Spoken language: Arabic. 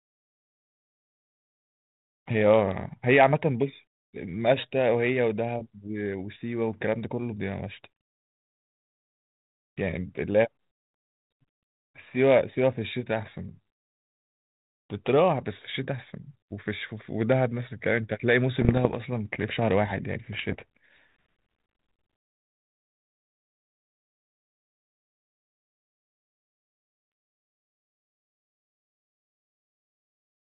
هي اه هي عامة بص مشتى وهي ودهب و- وسيوة والكلام ده كله بيبقى مشتى يعني لا سيوة سيوة في الشتاء أحسن بتروح بس في الشتاء أحسن وفي الش... وف- ودهب نفس الكلام أنت هتلاقي موسم دهب أصلا تلاقيه في شهر واحد يعني في الشتاء